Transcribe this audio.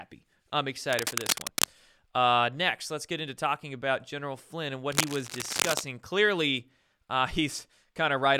happy. I'm excited for this one. Uh, next, let's get into talking about General Flynn and what he was discussing. Clearly, uh, he's kind of right